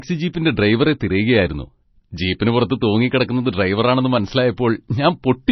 ജീപ്പിന്റെ ഡ്രൈവറെ തിരയുകയായിരുന്നു, ജീപ്പിന് പുറത്ത് തൂങ്ങിക്കിടക്കുന്നത് ഡ്രൈവറാണെന്ന് മനസിലായപ്പോൾ ഞാൻ